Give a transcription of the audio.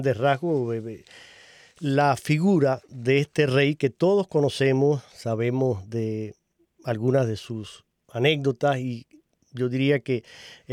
rasgos, eh, la figura de este rey que todos conocemos, sabemos de algunas de sus anécdotas y yo diría que